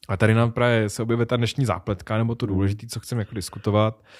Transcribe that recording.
A tady nám právě se objeví ta dnešní zápletka, nebo to důležité, co chceme jako diskutovat.